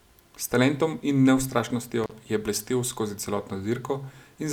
S talentom in neustrašnostjo je blestel skozi celotno dirko in